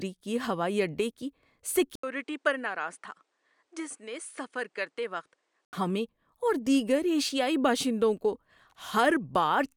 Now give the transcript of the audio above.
امریکی ہوائی اڈے کی سیکیورٹی پر ناراض تھا، جس نے سفر کرتے وقت ہمیں اور دیگر ایشیائی باشندوں کو ہر بار